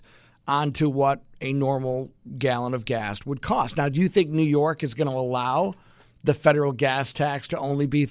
onto what a normal gallon of gas would cost. Now, do you think New York is going to allow the federal gas tax to only be